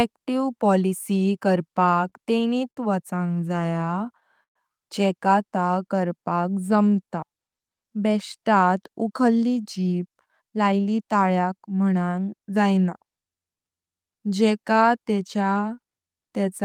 Effective policy करपाक तेंत वचांग जया जेका ता करपाक जमता बेश्तात उखाल्की जिब लैली तालयक मनान जाएना। जेका तेंच्या